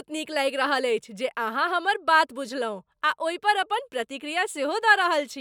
नीक लागि रहल अछि जे अहाँ हमर बात बुझलहुँ आ ओहिपर अपन प्रतिक्रिया सेहो दऽ रहल